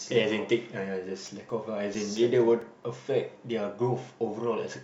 yeah as in take yeah then I just slack off ah as in they they would affect their growth overall as a